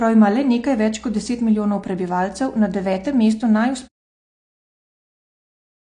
ima le nekaj več kot deset milijonov prebivalcev, na devetem mestu najuspešnejših držav z olimpijskih iger.